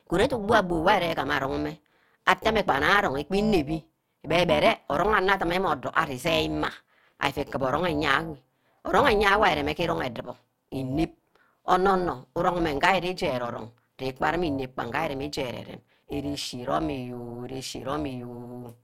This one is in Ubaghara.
igod educk bu-abu wor ari gana arong mmeh, attemeh gba nna arongi gbi inep- mmeh, ari ifu nu kuba orong eyeah weh, bawor eyeah wor aua rumi keh irong edubor inep- onor- nor urong mmeh nge ari je ero- rong ari-inep gba ngeh ari jemeh ero-rong, ere-chi irome oh, ere chi erome yo